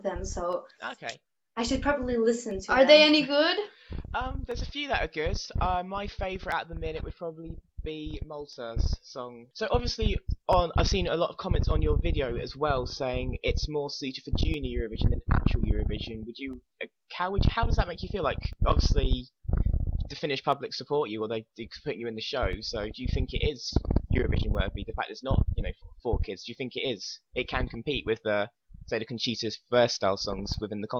them. So okay, I should probably listen to. Are them. they any good? Um, there's a few that are good. Uh, my favorite at the minute would probably B. Malta's song. So obviously, on I've seen a lot of comments on your video as well saying it's more suited for junior Eurovision than actual Eurovision. Would you uh, how would how does that make you feel? Like obviously, the Finnish public support you or they, they put you in the show. So do you think it is Eurovision worthy? The fact it's not you know for kids. Do you think it is? It can compete with the say the Conchita Wurst style songs within the